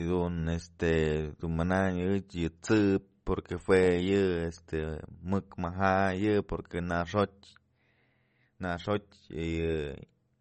yëdun manayn ëch yë t'sëbyë porque jue yë este mëk maja'a yë porque nax jotyë nax jotyë